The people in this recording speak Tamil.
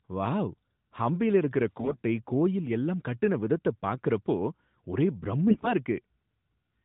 வாவ்! ஹம்பியில இருக்கிற கோட்டை, கோயில் எல்லாம் கட்டுன விதத்த பார்க்கறப்ப ஒரே பிரமிப்பா இருக்கு.